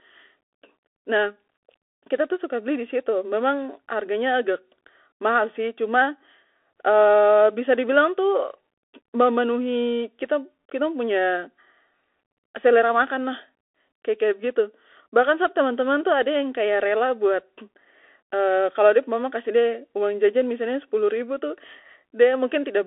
nah kita tuh suka beli disitu memang harganya agak mahal sih cuma bisa di bilang tuh memenuhi kitong kitong punya selera makanlah kaya kaya begitu bahkan sap teman teman tuh ada yang kaya rela buat kalo dep mama kasih de uang jajan kalo misalnya sepuluh ribu tuh de mungkin tidak